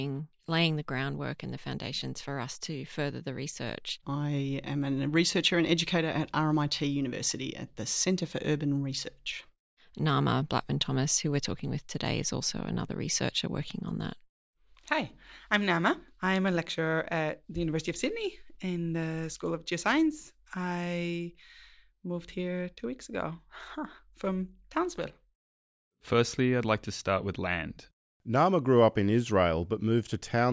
doing laying the groundwork and the foundations for us to further the research. I am a researcher and educator at RMIT University at the Centre for Urban Research. Nama Blatman Thomas, who we're talking with today, is also another researcher working on that. Hi, I'm Nama. I'm a lecturer at the University of Sydney in the School of Geoscience. I moved here two weeks ago huh, from Townsville. Firstly, I'd like to start with land. Nama grew up in Israel but moved to Townsville